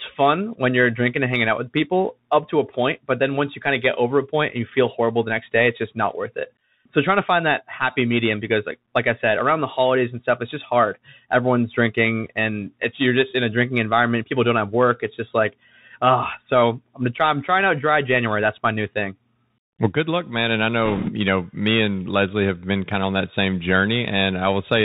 fun when you're drinking and hanging out with people up to a point, but then once you kind of get over a point and you feel horrible the next day, it's just not worth it. So trying to find that happy medium because like like I said, around the holidays and stuff, it's just hard. Everyone's drinking and it's you're just in a drinking environment. People don't have work. It's just like, ah. Uh, so I'm gonna try. I'm trying out dry January. That's my new thing. Well, good luck, man. And I know, you know, me and Leslie have been kind of on that same journey. And I will say